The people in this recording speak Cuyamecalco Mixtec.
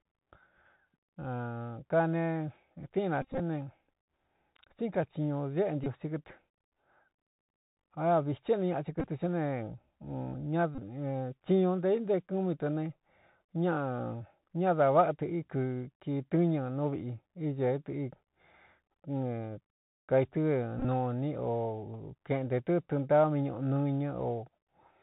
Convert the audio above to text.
tɨanetíin nā ne xtíin kachiñu éꞌe ntiosí kɨtɨ áa vitsí éne ñaa thin kɨtɨ xá nechiñu ntē i nte kú mi tɨ ne ña ñadā váꞌa tɨ í kɨki tɨ́ñɨ nú viꞌi íñēé kaitɨ́ nuní o keꞌntē tɨ́ tɨɨntaa mí ñuꞌu nɨñɨ o